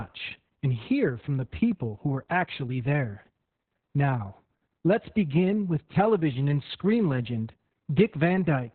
notch and hear from the people who were actually there. Now, let's begin with television and screen legend Dick Van Dyke.